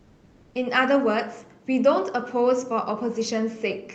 in other words we don't oppose for opposition's sake